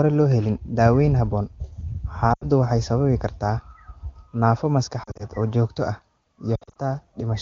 hore loo helin, daaweyn habboon, xaaladdu waxay sababi kartaa naafo maskaxeed oo joogto ah iyo xitaa dhimasho.